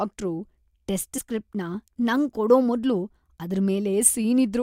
Doctor test ಸ್ಟ್ರಿಪ್‌ನ ನಂಗ್ ಕೊಡೋ ಮೊದ್ಲು ಅದ್ರ್ ಮೇಲೆ ಸೀನಿದ್ರು.